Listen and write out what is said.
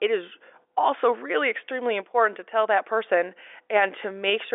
it is also really extremely important to tell that person and to make sure